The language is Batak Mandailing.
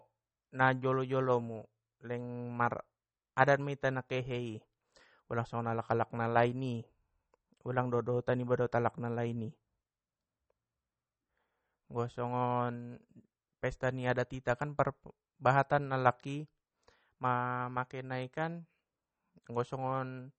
na jolo jolo mu leng maradat maita na kehe i ulang songon alak alak na lain lain i, ulang dohot dohotan iba dot alak na lain i. Bo songon pesta ni adat nita kan bahatan alak i ma make nai kan anggo songon